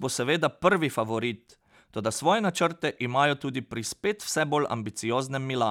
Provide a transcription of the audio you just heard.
bo seveda prvi favorit, toda svoje načrte imajo tudi pri spet vse bolj ambicioznem